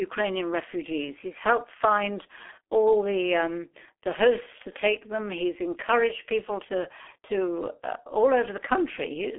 Ukrainian refugees. He's helped find all the um, the hosts to take them. He's encouraged people to to uh, all over the country.